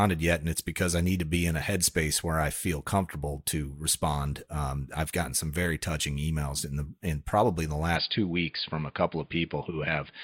yet, and it's because I need to be in a headspace where I feel comfortable to respond. Um, I've gotten some very touching emails in the in probably in the last two weeks from a couple of people who have